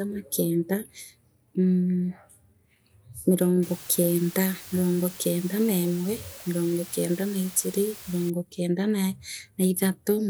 na kenda mmh mirongo kenda mirongo kenda neemwa mlirongo kenda naithathi mlironga kenda neemwe mlirongo